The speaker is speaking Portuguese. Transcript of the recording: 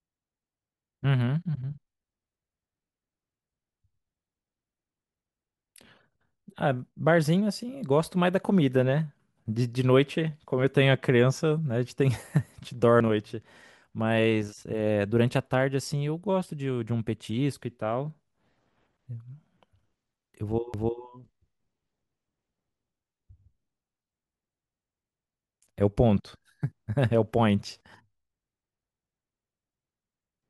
uhum, uhum. Ah, barzinho assim, gosto mais da comida, né? De, de noite, como eu tenho a criança, né? A gente tem, a gente dorme, noite. Mas é, durante a tarde, assim, eu gosto de, de um petisco e tal. Eu vou. É o ponto. É o point.